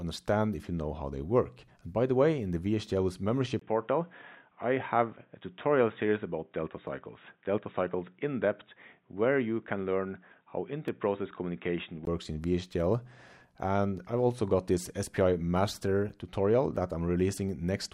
understand if you know how they work. And by the way, in the VHDLwhiz membership portal, I have a tutorial series about delta cycles, delta cycles in depth, where you can learn how inter-process communication works in VHDL. And I've also got this SPI master tutorial that I'm releasing next